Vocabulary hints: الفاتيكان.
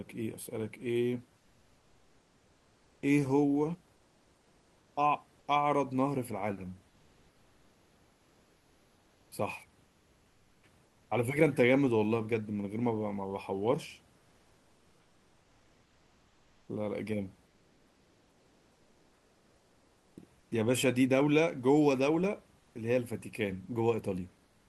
ايه اسالك ايه ايه هو أع... اعرض نهر في العالم صح على فكره انت جامد والله بجد من غير ما ب... ما بحورش لا لا جامد يا باشا دي دولة جوه دولة اللي هي الفاتيكان جوه إيطاليا